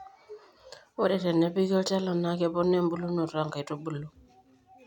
ore tenepiki olchala naa keponaa ebulunoto o nkaitubulu